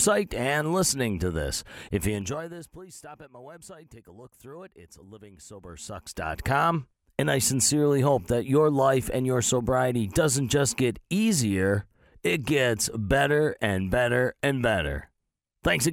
website and listening to this. If you enjoy this, please stop at my website, take a look through it. It's livingsobersucks.com. And I sincerely hope that your life and your sobriety doesn't just get easier, it gets better and better and better. Thanks